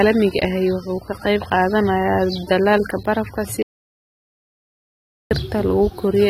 caalamiga ahi waxa uu ka qayb qaadanayaa dhalaalka barafka, sii dhirta lagu koriyo